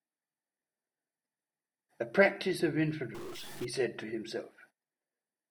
"A practice of infidels," he said to himself.